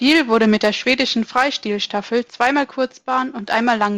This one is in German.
Piehl wurde mit der schwedischen Freistilstaffel zweimal Kurzbahn- und einmal